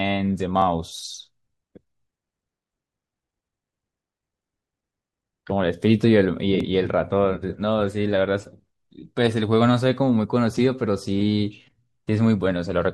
and the Mouse. Como el espíritu y el, y, y el ratón. No, sí, la verdad. es- Pues el juego no se ve como muy conocido, pero sí, sí es muy bueno. Se lo